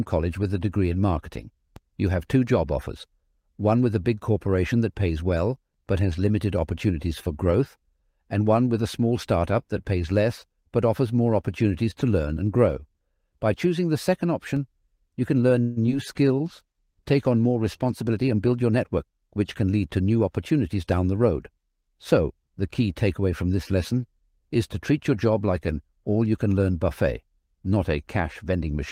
college with a degree in marketing. You have two job offers, one with a big corporation that pays well but has limited opportunities for growth, and one with a small startup that pays less but offers more opportunities to learn and grow. By choosing the second option, you can learn new skills, take on more responsibility, and build your network, which can lead to new opportunities down the road. So, the key takeaway from this lesson is to treat your job like an all you can learn buffet, not a cash vending